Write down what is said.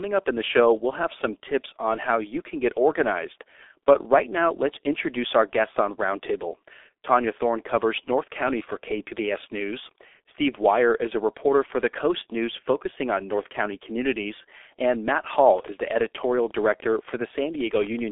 up in the show, we'll have some tips on how you can get organized. But right now, let's introduce our guests on Roundtable. Tania Thorne covers North County for KPBS News. Steve Wire is a reporter for the Coast News focusing on North County communities. And Matt Hall is the editorial director for the San Diego Union